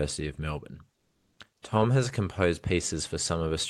of Melbourne. Tom has composed pieces for some of